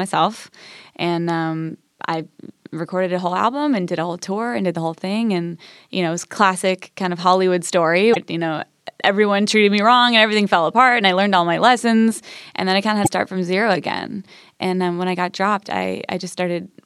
myself, and um, I recorded a whole album and did a whole tour and did the whole thing and you know it was classic kind of hollywood story you know everyone treated me wrong and everything fell apart and I learned all my lessons. And then I kind of had start from zero again. And um, when I got dropped, I, I just started,